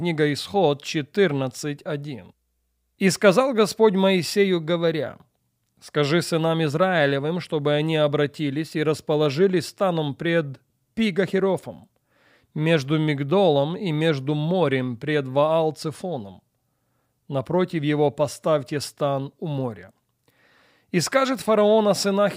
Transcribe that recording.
Книга «Исход» 14.1. «И сказал Господь Моисею, говоря, «Скажи сынам Израилевым, чтобы они обратились и расположились станом пред Пигахерофом, между Мигдолом и между морем пред ваал Напротив его поставьте стан у моря». И скажет фараон о сынах